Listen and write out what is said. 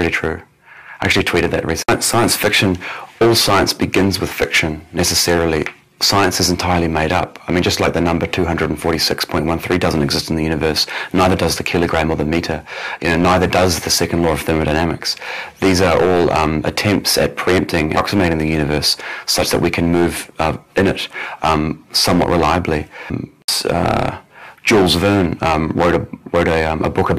really true. I actually tweeted that recently. Science fiction, all science begins with fiction necessarily science is entirely made up. I mean, just like the number 246.13 doesn't exist in the universe, neither does the kilogram or the meter, you know, neither does the second law of thermodynamics. These are all um, attempts at preempting and approximating the universe such that we can move uh, in it um, somewhat reliably. Um, uh, Jules Verne um, wrote a wrote a, um, a book